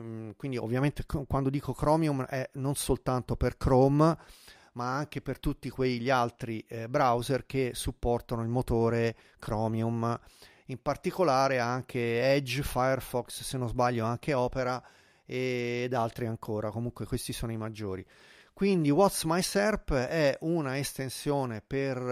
mm, quindi, ovviamente quando dico Chromium è non soltanto per Chrome ma anche per tutti quegli altri eh, browser che supportano il motore Chromium in particolare anche Edge, Firefox, se non sbaglio anche Opera ed altri ancora, comunque questi sono i maggiori. Quindi What's My SERP è una estensione per,